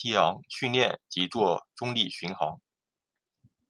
洋训练及作中立巡航。